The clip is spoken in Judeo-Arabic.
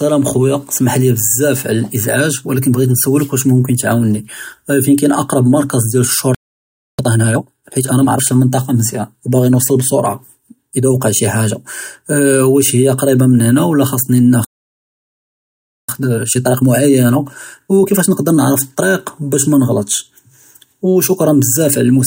סְּלָאם חְ'וּיָא סְמַחְלִי בְּזָאפ עַלָא אֶלְאִזְעָאג' וְלָכִּן בְּעְ'ית נְסַאוֶולֶכּ וָאש מֻמְכִּין תְעָאוֶונִי אָה פִין כָּאִין אַקְרַב מַרְכָּז דִּיַאל אֶלְשֻׁרְטָה הְנָאיָא חִית אַנָא מַעְרֶפְּש אֶלְמַנְטִקָה מְזִיָאן וּבָּעְ'י נְוְסַל בְּסֻרְעָה אִילָא וְקַע שִׁי חָאגָ'ה וְאָה וָאש הִיָא קְרִיבָּה מִן הְנָא וְלָא חְ'צְנִי נָאחְ'ד שִׁי טְרִיק מֻעַיָּנָה וְכִיפָּאש נְקְדֶר נְעְרֶף אֶטְטְרִיק בָּאש מַנְעְ'לָטְשׁ וְשֻׁכְּרָאן בְּזָאפ עַלָא